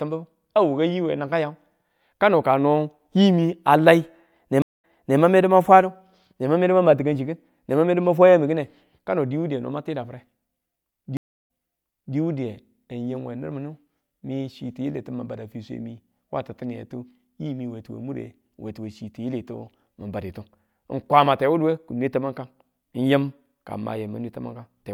timbubu, a waka yii we nankayang kano ka no yiimi, a lai neman medu mang fwadu neman medu mam ma teka̱ng chi ki̱n nama medu ma fwa ya̱mu ki̱ne kano diwu diye no ma tida fire, di wu diye n ying we nir minu mi chi tiyilitu min bada fiswe mi wa titiiyetu yiimi wetuwe mure, wetuwe chi titiiyetu mu baditu n kwama tewuduwe kinwe tamang kang n yam kan maye ma nwe taman kang